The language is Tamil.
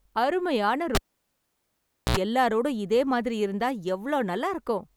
அருமையான எல்லா ரோடும் இதே மாதிரி இருந்தா எவ்வளவு நல்லா இருக்கும்!